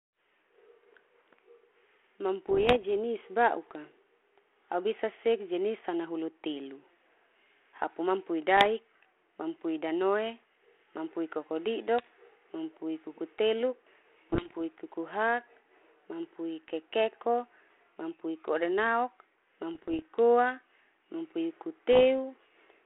Mampui ia jenis ba'uk ka. Au bisa sek jenis sanahulu telu. Hapu mampui daik, mampui danoe, mampui kokodidok, mampui kukuteluk, mampui kukuhak, mampui kekeko, mampui kodenaok, mampui koa, mampui kuteu,